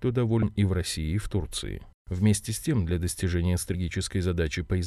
кто доволен и в России, и в Турции. Вместе с тем, для достижения стратегической задачи по